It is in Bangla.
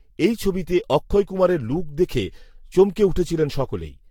এই ছবিতে অক্ষয় কুমারের লুক দেখএ চমকে উঠেছিলেন সকলেই